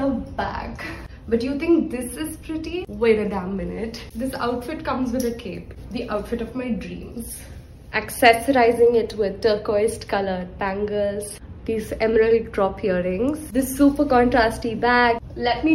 the back but you think this is pretty wait a damn minute this outfit comes with a cape the outfit of my dreams accessorizing it with turquoise colored bangles these emerald drop earrings this super contrasty bag let me